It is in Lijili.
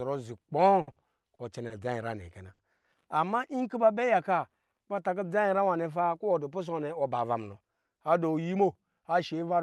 zɔrɔ zi kpɔɔ kɔ ɔlɛnɛ dza nyinyra nɛ wa ama nkɔ ba bɛ yaka kɔ dzo nyinyra wanɛ, fa kɔ wɔ du pusɔ nɛ oba ava munɔ ɔyi wo, ash ava